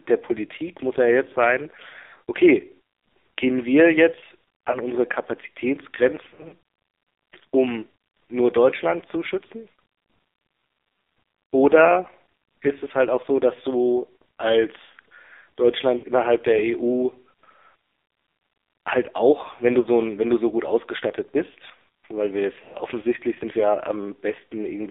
der Politik, muss ja jetzt sein, okay, gehen wir jetzt an unsere Kapazitätsgrenzen, um nur Deutschland zu schützen? Oder ist es halt auch so, dass du als Deutschland innerhalb der EU halt auch, wenn du so wenn du so gut ausgestattet bist, weil wir es ja offensichtlich sind wir am besten